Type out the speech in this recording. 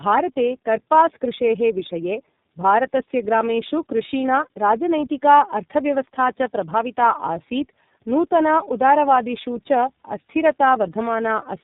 भारते कर्पास कृषेः विषये, "भारतस्य ग्रामेषु कृषिणा, राजनैतिका, अर्थव्यवस्था च प्रभाविता आसीत्, नूतन उदारवादिषु च अस्थिरता वर्धमाना